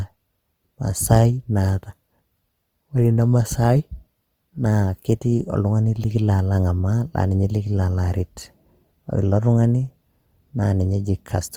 maasai naata, ore ena maasai naa ketii oltung'ani likiloo alang' amaata naa ninyee likiloo areet. Ore elo naa ninyee ejii customer